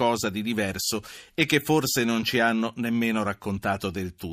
cosa di diverso e che forse non ci hanno nemmeno raccontato del